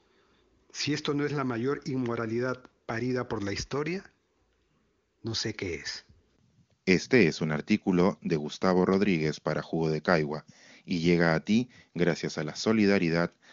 Si esto no es la mayor inmoralidad parida por la historia, no sé qué es. Este es un artículo de Gustavo Rodríguez para Jugo de Caigua y llega a ti gracias a la solidaridad